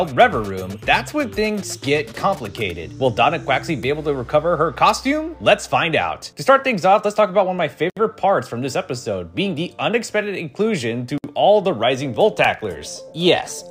Revavroom, that's when things get complicated. Will Donna Quaxly be able to recover her costume? Let's find out. To start things off, let's talk about one of my favorite parts from this episode, being the unexpected inclusion to all the Rising Volt Tacklers. Yes,